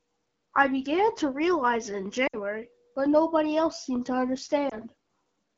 I began to realize it in January, but nobody else seemed to understand.